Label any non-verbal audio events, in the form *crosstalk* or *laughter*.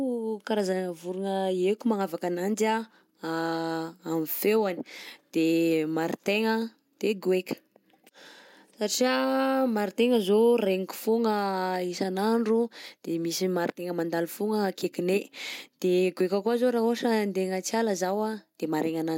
karazagna vorogna haiko magnavaka ananjy anh *hesitation* am'feoany: de maritaigna de goaika, satria maritaigna zao regniko foagna isan'andro de misy maritaigna mandalo foagna akaikinay de goaika koa izao raha ohatra andeha agnaty ala zao anh de maharegny